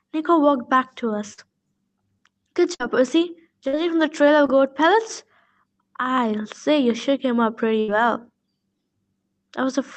Nico walked back to us. Good job, Percy. Judging from the trail of goat pellets, I'll say you shook him up pretty well. I was afraid